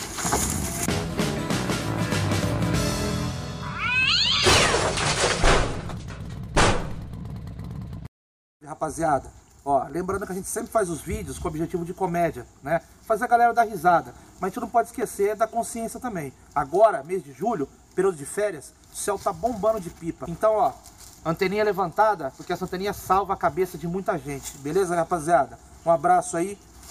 Rapaziada, Ó, lembrando que a gente sempre faz os vídeos com o objetivo de comédia, né? Fazer a galera dar risada. Mas a gente não pode esquecer da consciência também. Agora, mês de julho, período de férias, o céu tá bombando de pipa. Então, ó, anteninha levantada, porque essa anteninha salva a cabeça de muita gente. Beleza, rapaziada? Um abraço aí,